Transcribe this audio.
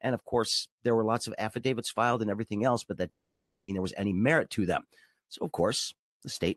And of course, there were lots of affidavits filed and everything else, but that there was any merit to them. So, of course, the state